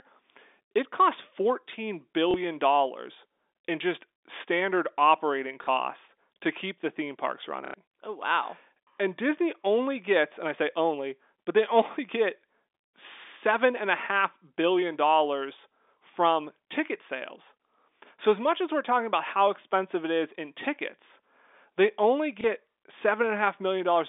it cost $14 billion in just standard operating costs to keep the theme parks running. Oh, wow. And Disney only gets, and I say only, but they only get seven and a half billion dollars from ticket sales. So, as much as we're talking about how expensive it is in tickets, they only get $7.5 million